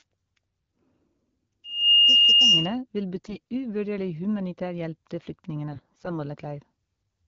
Disse pengene vil bety uvurderlig humanitær hjelp til flyktningene , sa Mollekleiv.